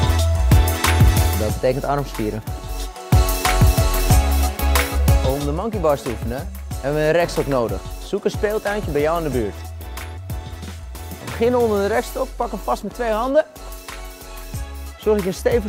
Dat betekent armspieren. Om de monkey bars te oefenen hebben we een rekstok nodig. Zoek een speeltuintje bij jou in de buurt. Begin onder de rekstok, pak hem vast met twee handen Zorg dat je een stevig